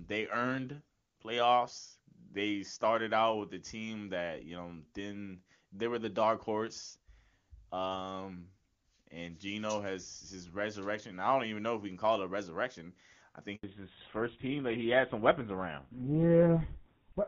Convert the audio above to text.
they earned playoffs. They started out with a team that you know then they were the dark horse. Um, and Geno has his resurrection. I don't even know if we can call it a resurrection. I think it's his first team that he had some weapons around. Yeah, but